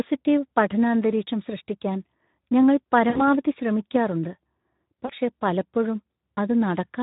Positive പഠന അന്തരീക്ഷം സൃഷ്ടിക്കാൻ ഞങ്ങൾ പരമാവധി ശ്രമിക്കാറുണ്ട്, പക്ഷേ പലപ്പോഴും അത് നടക്കാറില്ല.